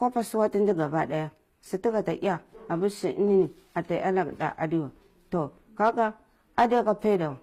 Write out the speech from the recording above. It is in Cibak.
kwapa suwati ndi gabadaya su ti gata eh apir su inini aseh enageh da adiweh toh haka adiya ka pehda weh